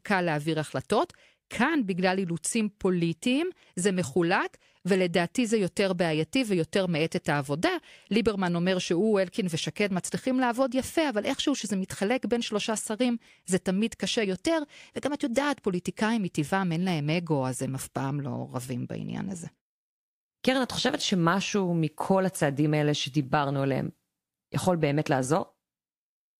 קל להעביר החלטות. כאן, בגלל אילוצים פוליטיים, זה מחולק, ולדעתי זה יותר בעייתי ויותר מאט את העבודה. ליברמן אומר שהוא, אלקין ושקד מצליחים לעבוד יפה, אבל איכשהו שזה מתחלק בין שלושה שרים, זה תמיד קשה יותר, וגם את יודעת, פוליטיקאים מטבעם אין להם אגו, אז הם אף פעם לא רבים בעניין הזה. קרן, את חושבת שמשהו מכל הצעדים האלה שדיברנו עליהם יכול באמת לעזור?